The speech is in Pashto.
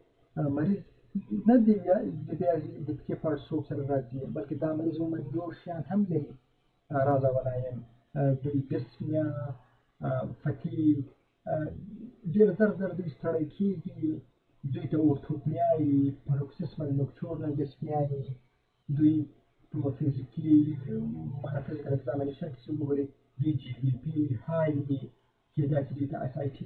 مریض نه دی د دې پر څوک سره راځي بلکې دا مریض عموما نور شیان هم لري رازه ولایم دوی ډسمیا فتی ډېر زر زر دوی ستړی کېږي دوی ته اورتوپنیا یي پروکسیسمل نوکچورنل ډسپنیا یي دوی په فزیکي مارفیزیکل اگزامینیشن کې چې وګوري ډي جي بي پي های دي کېدای چې دوی ته اسایټیزم